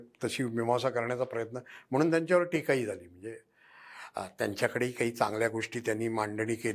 तशी मीमांसा करण्याचा प्रयत्न म्हणून त्यांच्यावर टीकाही झाली म्हणजे त्यांच्याकडेही काही चांगल्या गोष्टी त्यांनी मांडणी केली